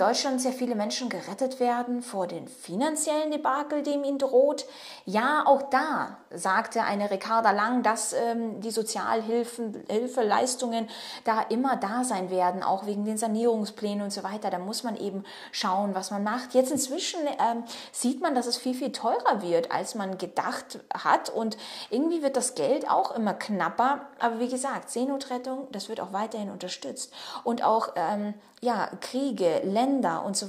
Deutschland sehr viele Menschen gerettet werden vor den finanziellen Debakel, dem ihnen droht. Ja, auch da sagte eine Ricarda Lang, dass ähm, die Sozialhilfeleistungen da immer da sein werden, auch wegen den Sanierungsplänen und so weiter. Da muss man eben schauen, was man macht. Jetzt inzwischen ähm, sieht man, dass es viel, viel teurer wird, als man gedacht hat. Und irgendwie wird das Geld auch immer knapper. Aber wie gesagt, Seenotrettung, das wird auch weiterhin unterstützt. Und auch ähm, ja, Kriege, Länder und so